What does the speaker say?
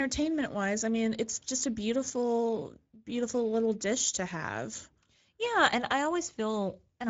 entertainment wise, I mean, it's just a beautiful beautiful little dish to have. Yeah, and I always feel I